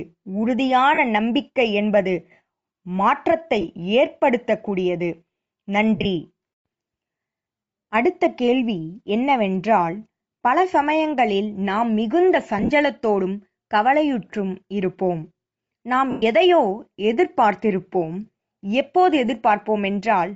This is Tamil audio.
உறுதியான நம்பிக்கை என்பது மாற்றத்தை ஏற்படுத்தக்கூடியது நன்றி அடுத்த கேள்வி என்னவென்றால் பல சமயங்களில் நாம் மிகுந்த சஞ்சலத்தோடும் கவலையுற்றும் இருப்போம் நாம் எதையோ எதிர்பார்த்திருப்போம் எப்போது எதிர்பார்ப்போம் என்றால்